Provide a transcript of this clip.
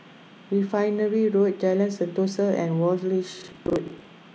Refinery Road Jalan Sentosa and Walshe Road